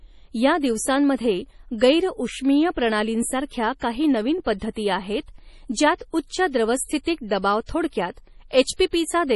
या दिवसांमध्ये गैर ऊष्मीय प्रणालींसारख्या काही नवीन पद्धती आहेत ज्यात उच्च द्रवस्थितिक दबाव थोडक्यात एचपीपी चा